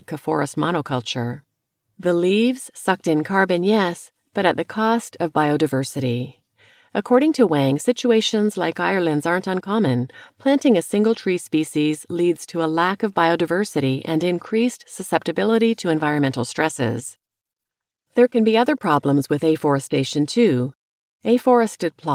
forest monoculture. The leaves sucked in carbon, yes, but at the cost of biodiversity. According to Wang, situations like Ireland's aren't uncommon. Planting a single tree species leads to a lack of biodiversity and increased susceptibility to environmental stresses. There can be other problems with afforestation, too. Afforested